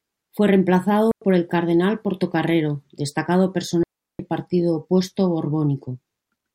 Fue reemplazado por el cardenal Portocarrero, destacado personaje del partido opuesto borbónico.